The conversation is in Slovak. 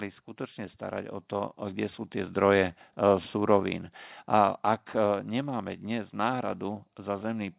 skutočne starať o to, kde sú tie zdroje súrovín. A ak nemáme dnes náhradu za zemný